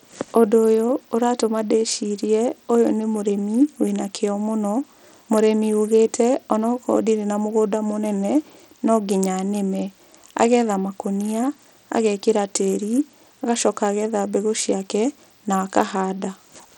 Ũndũ ũyũ ũratũma ndĩcirie ũyũ nĩ mũrĩmi wĩna kĩo mũno, mũrĩmi ũgĩte onakorwo ndirĩ na mũgũnda mũnene, no nginya nĩme, agetha makũnia, agekĩra tĩri, agacoka agetha mbegũ ciake na akahanda.